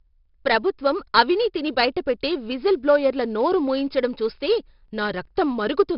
ప్రభుత్వం అవినీతిని బయట పెట్టే విజిల్ బ్లోయర్ల నోరు మూయించడం చూస్తే నా రక్తం మరుగుతుంది.